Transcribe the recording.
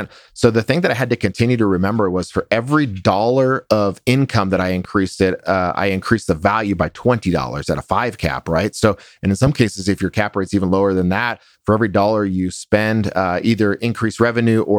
So the thing that I had to continue to remember was for every dollar of income that I increased it, uh, I increased the value by $20 at a five cap, right? So, and in some cases, if your cap rate's even lower than that, for every dollar you spend, uh, either increase revenue or